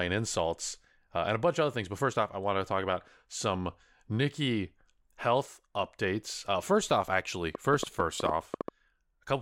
insults uh, and a bunch of other things. But first off, I want to talk about some Nikki health updates. Uh, first off, actually, first, first off, a couple